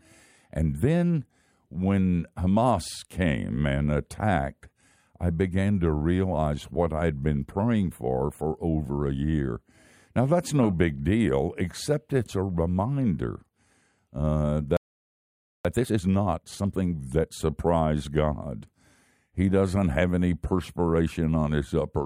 And then when Hamas came and attacked, I began to realize what I'd been praying for for over a year. Now, that's no big deal, except it's a reminder uh, that this is not something that surprised God. He doesn't have any perspiration on his upper